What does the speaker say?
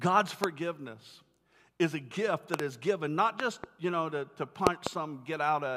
God's forgiveness is a gift that is given, not just, you know, to, to punch some get out of